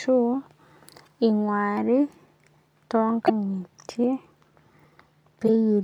ing'ari too nkang'itie peyie